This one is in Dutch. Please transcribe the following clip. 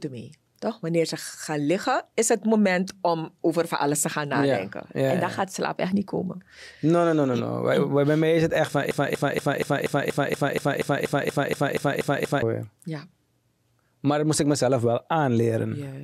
mee. Toch? Wanneer ze gaan liggen, is het moment om over van alles te gaan nadenken. en dan gaat slaap echt niet komen. nee, nee, nee. no. no. Bij, mij is het echt van, hé, weer. Ja. Maar dat moest ik mezelf wel aanleren.